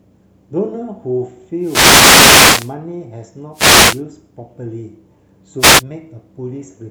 donor who feel that their money has not been used properly should make a police